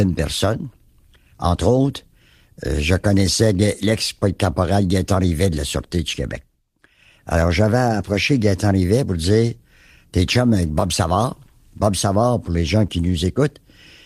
personnes. Entre autres, euh, je connaissais l'ex-caporal Gaëtan Rivet de la Sûreté du Québec. Alors, j'avais approché Gaëtan Rivet pour dire T'es chum avec Bob Savard. Bob Savard, pour les gens qui nous écoutent,